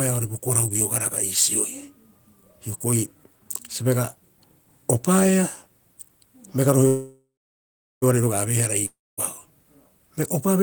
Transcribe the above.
oo'ore bo korau biogaraba iisioi. Hioko'i bega opaea bega roheoarei roga'a abeehara ii ohopao. Opabeea